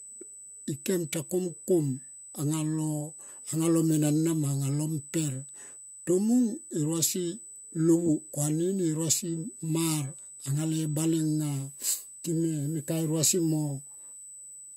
kem ta komkom angalo angalo menena ma angala mper. Tomung en rosie mar anga le bale anga time lai e rosie